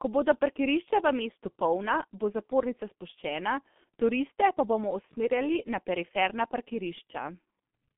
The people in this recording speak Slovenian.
Ko bodo parkirišča v mestu polna, bo zapornica spuščena, turiste pa bomo usmerjali na periferna parkirišča.